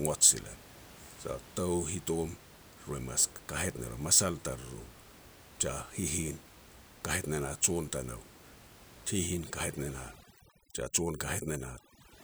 ngot sil er. So tou hitom eru mas ka-kahet ner a masal i tariru, jia hihin kahet ne na jon tanou, hihin kahet ne na, jia jon kahet ne na